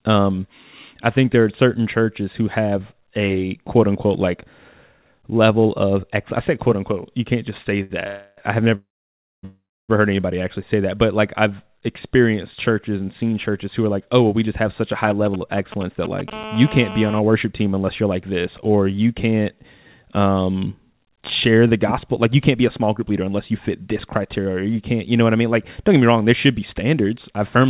um, I think there are certain churches who have a quote unquote like level of ex- I said quote unquote. You can't just say that. I have never heard anybody actually say that, but like I've experienced churches and seen churches who are like, "Oh, well, we just have such a high level of excellence that like you can't be on our worship team unless you're like this or you can't um share the gospel. Like you can't be a small group leader unless you fit this criteria, or you can't. You know what I mean? Like don't get me wrong, there should be standards. I firmly